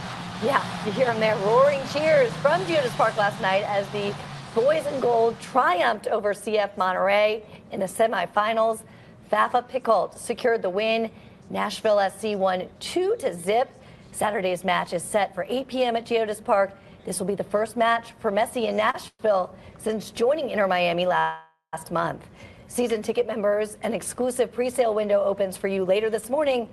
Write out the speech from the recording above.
yeah, you hear them there, roaring cheers from Geodis Park last night as the boys in gold triumphed over CF Monterrey in the semifinals. Fafà Picault secured the win Nashville SC won 2 to zip. Saturday's match is set for 8 p.m. at Geodis Park. This will be the first match for Messi in Nashville since joining Inter Miami last month. Season ticket members, an exclusive presale window opens for you later this morning,